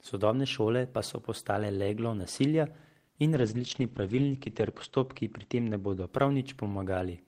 Sodobne šole pa so postale leglo nasilja in različni pravilniki ter postopki pri tem ne bodo prav nič pomagali,